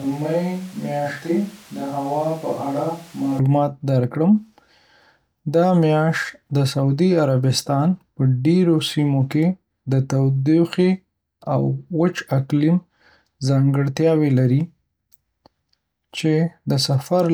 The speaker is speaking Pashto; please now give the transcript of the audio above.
می میاشتې د هوا په اړه معلومات درکړم. دا میاشت د سعودي عربستان په ډېرو سیمو کې د تودوخې او وچ اقلیم ځانګړتیاوې لري، چې د سفر